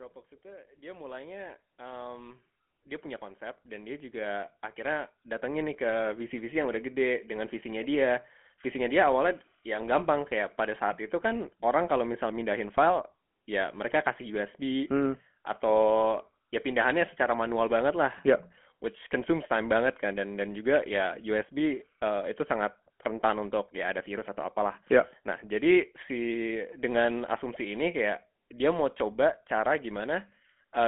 Dropbox itu dia mulainya um, dia punya konsep dan dia juga akhirnya datangin nih ke visi-visi yang udah gede dengan visinya dia visinya dia awalnya yang gampang kayak pada saat itu kan orang kalau misal mindahin file ya mereka kasih USB hmm. atau ya pindahannya secara manual banget lah. Yeah. Which consumes time banget kan dan dan juga ya USB uh, eh, itu sangat rentan untuk ya ada virus atau apalah. Yeah. Nah, jadi si dengan asumsi ini kayak dia mau coba cara gimana uh,